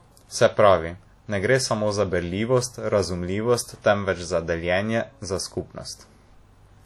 Se pravi ne gre samo za berljivost, razumljivost, temveč za deljenje, za skupnost?